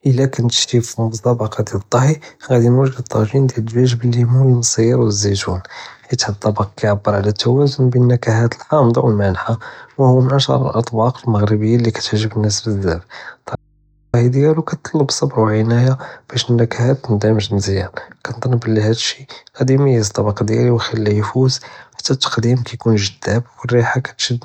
אלא קונט שי פי מסאבקה אלטיחי גאני נוועד טאג'ין דיעל אלג'אג' בלימון אלמסיר ואלזיתון, חית האלטלב קאיעבר עלא אלתוואזון בין אלנכאאת אלחאמדה ואלמאלחה, ו הום אשלר אלאטבק אלמגרביה לי כתעלב הנאס בזאף טאריקה אלטיחי דיאלו קיטלב סבר ו עינאיה באש אלנכאאת کتיטיבש מיזיאן קיטלב להאד אלשי, הדא יميز אלטלב דיעלי ו יחליה יפוז חתי אלתקדימ קיקון ג'זאב ו אלראיה קטשד